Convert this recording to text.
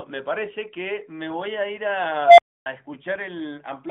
me parece que me voy a ir a, a escuchar el Unplugged